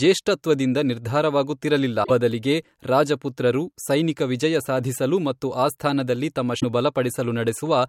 ಜ್ಯೇಷ್ಠತ್ವದಿಂದ ನಿರ್ಧರವಾಗುತ್ತಿರಲಿಲ್ಲ, ಬದಲಿಗೆ ರಾಜ ಪುತ್ರರು ಸೈನಿಕ ವಿಜಯ ಸಾಧಿಸಲು ಮತ್ತು ಆಸ್ಥಾನದಲ್ಲಿ ತಮ್ಮ ಬಲಪಡಿಸಲು ನಡೆಸುವ